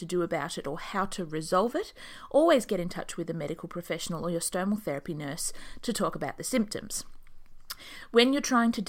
to do about it or how to resolve it, always get in touch with a medical professional or your stomal therapy nurse to talk about the symptoms. When you're trying to